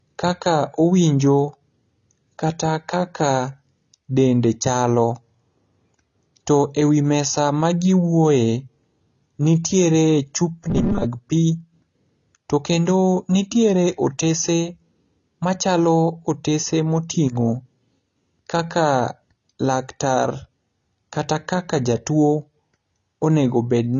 kaka ownjo kata kaka dende chalo, to e wi mesa magiwuoye, nitiere chupni mag pi, to kende nitiere otese machalo otese moting'o kaka laktar kata kaka jatuwo onego obed